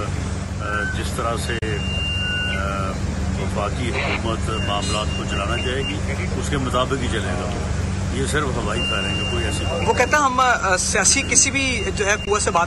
जिस तरह से वफाकी हुकूमत मामला को चलाना चाहेगी उसके मुताबिक ही चलेगा ये सिर्फ हवाई फैलेंगे कोई ऐसी वो कहता हम सियासी किसी भी जो है कुआ से बात